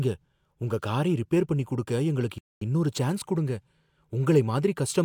உங்க காரை ரிப்பேர் பண்ணி குடுக்க எங்களுக்கு இன்னொரு சான்ஸ் குடுங்க, உங்களை மாதிரி கஸ்டமரை